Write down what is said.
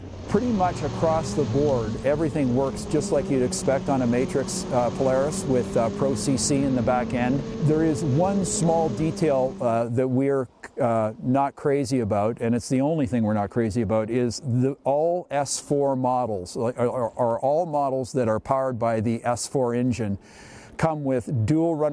Pretty much across the board, everything works just like you'd expect on a Matryx uh, Polaris with uh, Pro CC in the back end. There is one small detail uh, that we're uh, not crazy about, and it's the only thing we're not crazy about, is the, all S4 models, are, are all models that are powered by the S4 engine, come with dual runner